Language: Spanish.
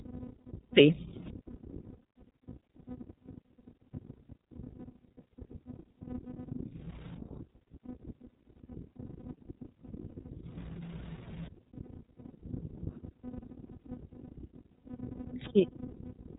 sí. sí.